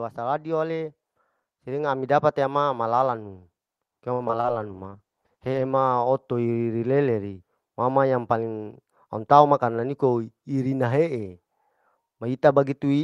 wasaladi wale, sering ami dapat'e ma ama lalanu, kama lalanu ma, he'e ma houtu rilele ri, ma ma yang paling antau ma karna niko irina he'e, maita bagitu